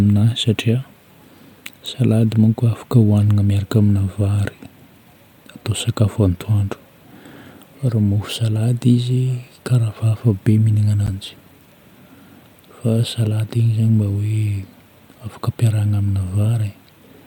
aminahy satria salady manko afaka hohagnina miaraka amina vary, atao sakafo antoandro. Raha mofo salady izy karaha hafahafa be mihinagna ananjy. Fa salady izy zagny mba hoe afaka ampiarahagna amina vary e,